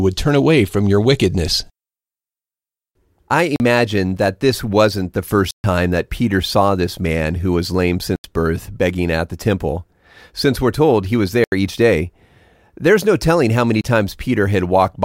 would turn away from your wickedness. I imagine that this wasn't the first time that Peter saw this man who was lame since birth begging at the temple, since we're told he was there each day. There's no telling how many times Peter had walked